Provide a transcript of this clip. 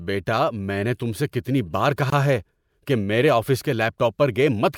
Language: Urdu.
بیٹا، میں نے تم سے کتنی بار کہا ہے کہ میرے آفس کے لیپ ٹاپ پر گیم مت